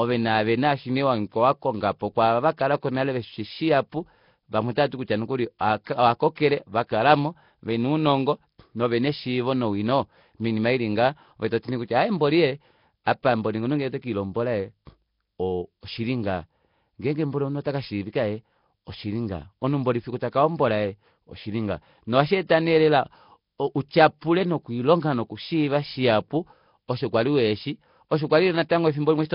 Ovenaave naashi nee wahangika wakongapo kwaava vakalapo nale veshi shihapu vamwe otavati nokuli kutya ovakokele vakalamo vena ounongo novena eshiivo nowino moinima ili ngaha ovetoti nee mboli ee apa mboli omunhu ngee otekelilombola ee oo oshilingaha ngenge mboli omunhu otakashiivika ee oshli ngaha omunhu mboli fiku taka hombola ee oshili ngaha nohasheeta nee lela utyapule nokwiilonga nokushiiva shihapu osho kwali uheshi oshokwali yoo natango efimbo limwe eshi